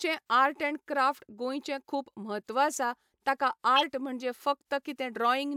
art and craft गोंयचें खूब म्हत्व आसा ताका आर्ट म्हणजें फकत कितें ड्रॉयींग